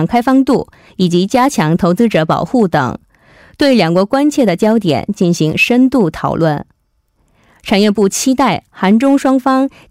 开放度以及加强投资者保护等对两国关切的焦点进行深度讨论。产业部期待韩中双方